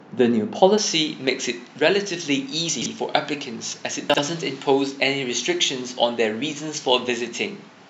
the new policy makes it relatively easy for applicants as it doesn't impose any restrictions on their reasons for visiting